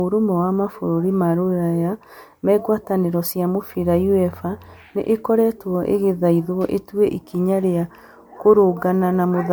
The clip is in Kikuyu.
Ũrũmwe wa mabũrũri ma Rũraya ma Ngwatanĩro cia mũbira (UEFA) nĩ ikoretwo igĩthaithwo itue ikinya rĩa kũrũngana na